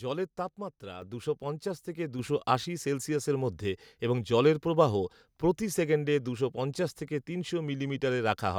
জলের তাপমাত্রা দুশো পঞ্চাশ থেকে দুশো আশি সেলসিয়াসের মধ্যে এবং জলের প্রবাহ প্রতি সেকেন্ডে দুশো পঞ্চাশ থেকে তিনশো মিলিমিটার রাখা